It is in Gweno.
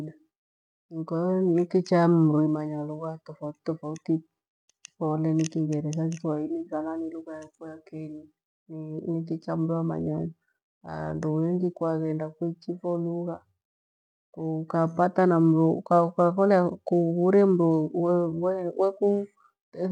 Kwa hiyo ni kicha mru imanya lugha tofautitofauti kole ni kingeretha, kithwahili, kana ni lugha yafo ya kenyi ni njicha mru amanye hang'u handu hengi kwaghenda kuichifo lugha ukakolea kuvurie, mru wakulethea